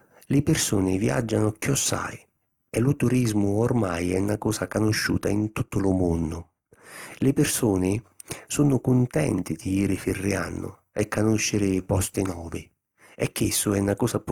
li pirsuni viàggianu chiossai e lu turismu ormai è na cosa canusciuta in tuttu lu munnu. Li pirsuni sunnu cuntenti di jiri firriannu e canùsciri posti novi e chissu è na cosa